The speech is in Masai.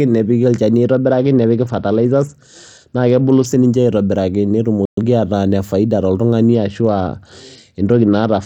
nepiki olchani aitobiraki, nepiki fertilizers, naake ebuku sininje aitobiraki netumoki ataa ine faida toltung'ani ashu a entoki naata